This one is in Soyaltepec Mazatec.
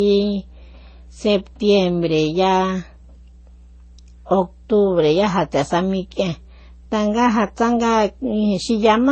septiembre ya octubre ya ja tse'e samik'ien tanga ja tsanga ijin xiyamájnu